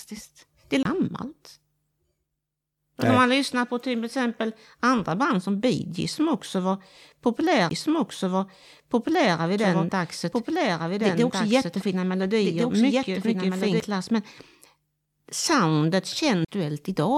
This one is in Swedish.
Det gammalt. För om man lyssnar på till exempel andra band som Bee Gees, som också var populära vid den dagset. Det, det, är också jättefina melodier, mycket, mycket fin klass. Men soundet känns aktuellt idag.